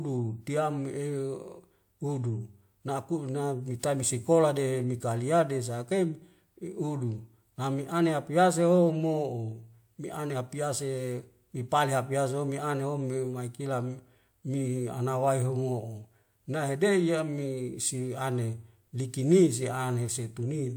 udu tiam u'eu udu na kuk nak mitai misikola de mikaliade sahekem i udu lami ane hapiase ho moho meane hapiase mi pale hapiase o miane o mi maikilam mi anawae ho mo'o nda hedeya mi siane liki ni siane setu ni